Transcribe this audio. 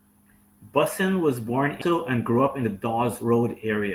Bussin was born in Toronto and grew up in the Dawes Road area.